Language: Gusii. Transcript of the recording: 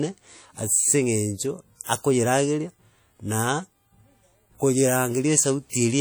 ase egecho akoyerageria na koyerageria asauti eria